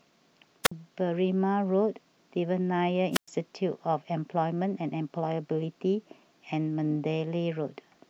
Berrima Road Devan Nair Institute of Employment and Employability and Mandalay Road